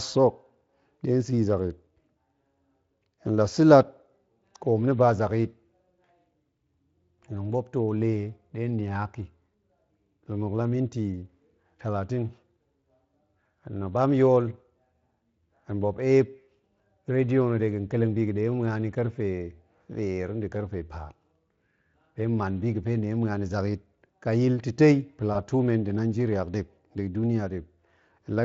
sa̱ hok ɗe hen sa̱ zakyit. hen la sa̱ lat, koom na̱ ba zakyit, tong ɓuop to le ɗe hen niak i pue muk la minti talatin, hen la bam yool, hen ɓuop ep radio na̱ de ga̱ ƙeleng bi ga̱ ɗe ma̱an ni karfe feer nda̱ karfe paat ɗe hen man bi ga̱ fe ɗe ma̱an i zakyit ƙa yil plato men nda̱ nigeria hok dip nda̱ duniya dip. la